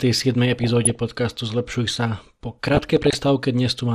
epizóde podcastu Zlepšuj sa. Po krátkej prestávke dnes tu máme